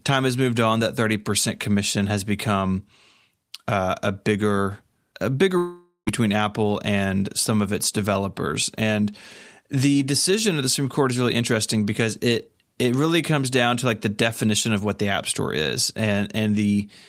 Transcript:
time has moved on, that 30% commission has become uh, a bigger a bigger between Apple and some of its developers. And the decision of the Supreme Court is really interesting because it it really comes down to like the definition of what the App Store is and and the